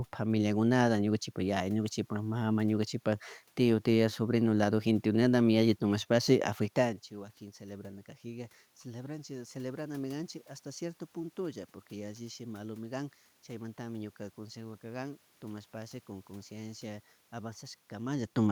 familiakunata ñukachikpa yaya ñukanchik mama ñikanchkpak tio tia sobrino lado gentekunata yalli tomashpashi afectanchik wankin celebrachin kajika celebranchik celebrana kanchik hasta cierto puntullo porque yallishi malo mi kan chaymantami ñuka consejo kan tomashpashi con conciencia avazanshkamalla